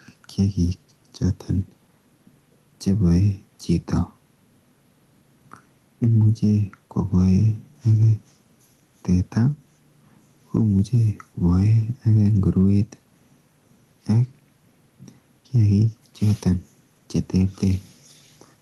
kiagik choton chebai chito. Imuche kobaen age teta, komuche kobaen age nguruet ih, ak kiagik choton chetertere.